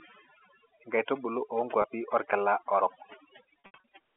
inkaitubulu oo nkuapi orkila orok.